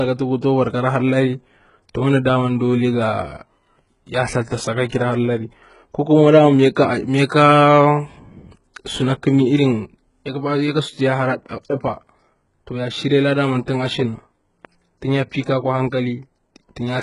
laka ta tabara kaɗan hallari, ndani dama dole ya tha ata sakar ki ra hallari ko kuma dama mi yaka su na ƙami irin, yaka su ta ya hara ɗapa, to ya shiri lara dama tan ashina, tan ya pi ƙakari akwa hankali tan ya